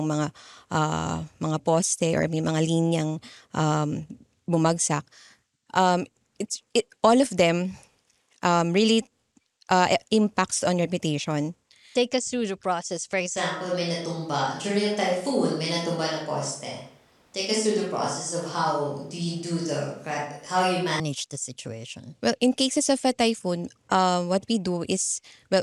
mga, uh, mga poste or may mga linyang um, bumagsak, um, it's, it, all of them um, really uh, impacts on your reputation. take us through the process. For example, may natumba. During a typhoon, may natumba na poste. Take us through the process of how do you do the, how you manage the situation. Well, in cases of a typhoon, uh, what we do is, well,